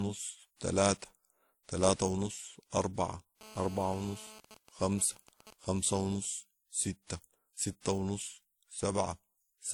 ونص ، تلاته ، تلاته ونص ،اربعه ، اربعه ونص ، خمسه ، خمسه ونص ، سته ، سته ونص ، سبعه ،